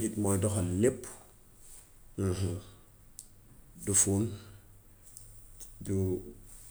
mooy doxal lépp du fun, du